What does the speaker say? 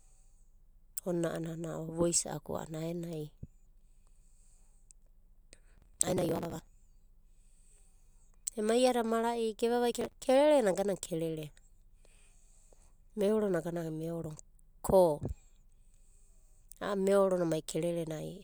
Ona a'anana voisa'aku a'ana aenai oavava. Ema iada mara'i gevavai kerere va, kerere na aganana kerere, meoro na aganana meoro. Ko a'a meorona ma kerere na ai